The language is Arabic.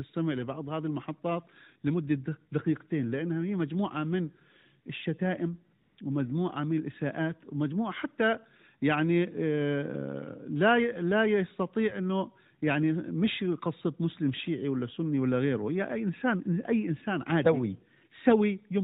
تستمع لبعض هذه المحطات لمده دقيقتين لانها هي مجموعه من الشتائم ومجموعه من الاساءات ومجموعه حتى يعني آه، لا لا يستطيع انه يعني مش قصه مسلم شيعي ولا سني ولا غيره يا اي انسان اي انسان عادي سوي سوي يمكن